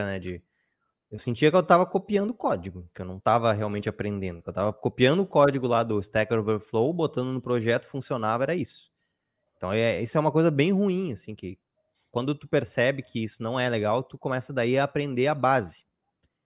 né? De, eu sentia que eu estava copiando código, que eu não estava realmente aprendendo, que eu estava copiando o código lá do Stack Overflow, botando no projeto, funcionava, era isso. Então, é, isso é uma coisa bem ruim, assim, que quando tu percebe que isso não é legal, tu começa daí a aprender a base.